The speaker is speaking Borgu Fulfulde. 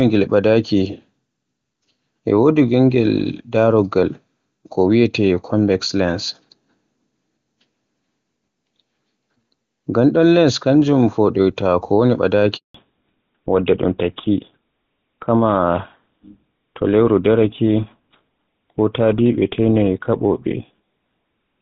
ɓadaaki e wodi gongal daroggal ko wiyeete convex lens, ngam ɗin lens kanjum foɗoyta ko woni ɓadaaki wadda takki, kama to lewru daraake, ko taadiɓe teynoyay kaɓowoɓe